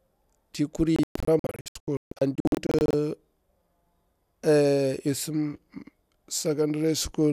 tiyikuri primary school anti i sim makarantir sakandare nati,